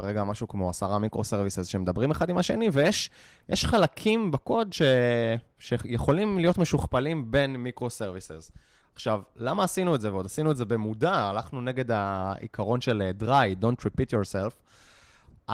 כרגע משהו כמו עשרה מיקרו-סרוויסס שמדברים אחד עם השני, ויש חלקים בקוד ש, שיכולים להיות משוכפלים בין מיקרו-סרוויסס. עכשיו, למה עשינו את זה? ועוד עשינו את זה במודע, הלכנו נגד העיקרון של אה, dry, don't repeat yourself.